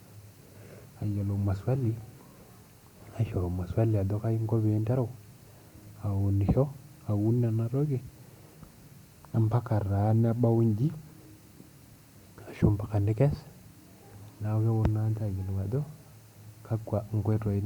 ayiolo maswali aishoru maswali ajo kainko pinteru aunisho aun enatoki ampaka taa nebau inji ashu mpaka nikes niaku keponu naa ninche ayiolou ajo kakwa inkoitoi